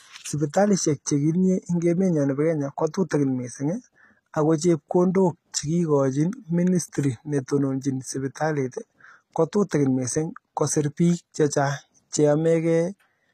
sibitalishek chekitinye en emeniyon Nebo Kenya kotutikin mising ako chepkondok chekikokachi ministry netononjin sibitalit kotutikin mising kosir bik chechang cheyamegei